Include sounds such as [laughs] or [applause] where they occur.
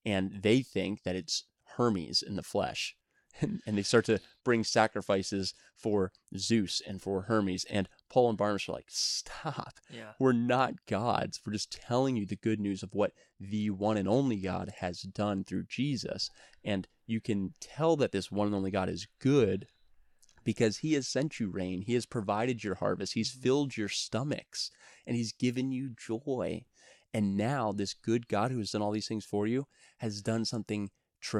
and they think that it's Hermes in the flesh and, [laughs] and they start to bring sacrifices for Zeus and for Hermes. And Paul and Barnabas are like, stop. Yeah. We're not gods. We're just telling you the good news of what the one and only God has done through Jesus. And you can tell that this one and only God is good because he has sent you rain. He has provided your harvest. He's mm-hmm. filled your stomachs and he's given you joy. And now this good God who has done all these things for you has done something